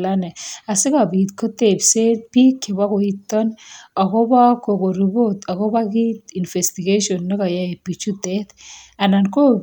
Fulani. Asikobiit kotebseen bik chebo koiton akobo koko ripot akobo investigation ,nekoyoe bii chutet. Anan ko